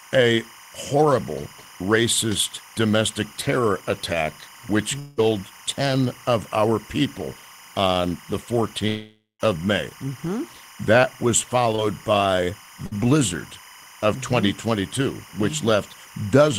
a horrible racist domestic terror attack, which mm-hmm. killed 10 of our people on the 14th of May. Mm-hmm. That was followed by the blizzard of mm-hmm. 2022, which mm-hmm. left